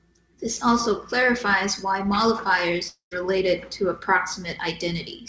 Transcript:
This also clarifies why mollifiers related to approximate identities.